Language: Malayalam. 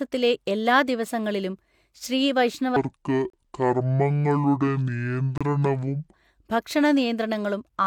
എല്ലാ ദിവസങ്ങളിലും ശ്രീ വൈഷ്ണവർക്ക് കർമ്മങ്ങളുടെ നിയന്ത്രണവും ഭക്ഷണ നിയന്ത്രണങ്ങളും